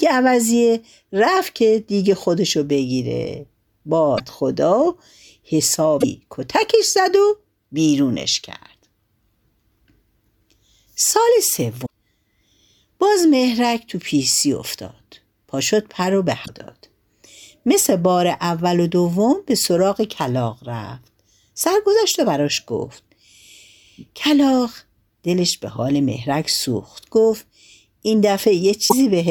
عوضیه رفت که دیگ خودشو بگیره باز کت خدا حسابی کتکش زد و بیرونش کرد سال سوم باز مهرک تو پیسی افتاد پاشد پر به داد مثل بار اول و دوم به سراغ کلاق رفت سرگذشت و براش گفت کلاخ دلش به حال مهرک سوخت گفت این دفعه یه چیزی بهت